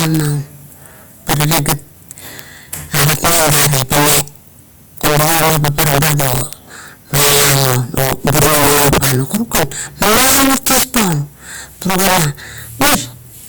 maun, pa rale gat agatmeng, un gare obugeameng paparak ba, ga malialang o, burunam ula papano, karukan. Man maialot ties paun, pa ruguama, man